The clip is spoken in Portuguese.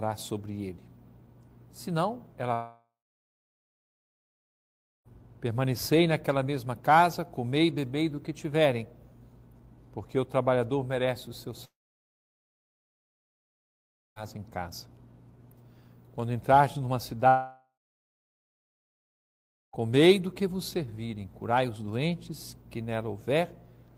sobre ele senão ela Permanecei naquela mesma casa, comei e bebei do que tiverem, porque o trabalhador merece o seu casa em casa. Quando entrardes numa cidade, comei do que vos servirem, curai os doentes que nela houver,